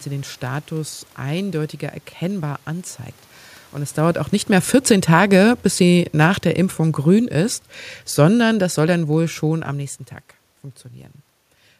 sie den Status eindeutiger erkennbar anzeigt. Und es dauert auch nicht mehr 14 Tage, bis sie nach der Impfung grün ist, sondern das soll dann wohl schon am nächsten Tag funktionieren.